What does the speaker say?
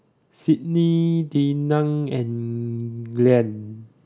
Sydney Dinah and Glen